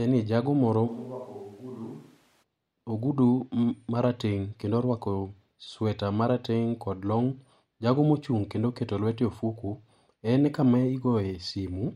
en ni jago moro morwako ogudu ogudu marateng' kendo orwako sweta marateng kod long, jago mochung kendo oketo lwete e ofuku. en kama iogoye simu